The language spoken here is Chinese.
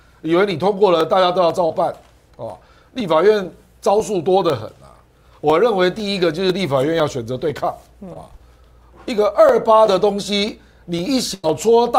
以为你通过了大家都要照办啊？立法院招数多得很啊，我认为第一个就是立法院要选择对抗啊，一个二八的东西，你一小撮大